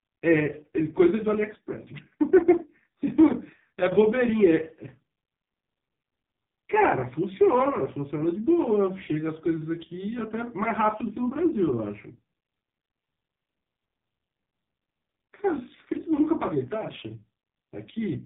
é, é coisa do AliExpress. É bobeirinha. É- Cara, funciona, funciona de boa. Chega as coisas aqui até mais rápido do que no Brasil, eu acho. Cara, você acredita que eu nunca paguei taxa? aqui,